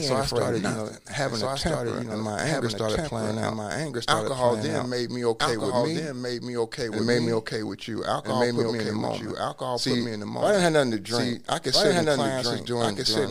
ain't afraid of nothing." And so I started, you know, having a temper and my anger started playing out. Alcohol then made me okay with me and it made me okay with you. Alcohol put me in the moment. See, if I didn't have nothing to drink, I could sit